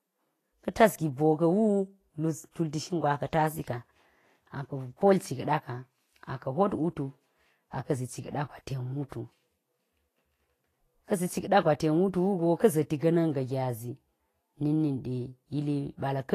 ka̱ tas gibboo ka̱wu, lu tulti shin gwa a ka̱ tasi ka. a ka̱ pol cikɗa ka, a ka̱ hot wutu, a ka̱ zi cikɗa gwa ten wutu, ka̱ zi cikɗa gwa ten wutu wu go ka̱ ziti ga̱na̱n ga̱ gyazi, na̱k nin ɗe ili ɓal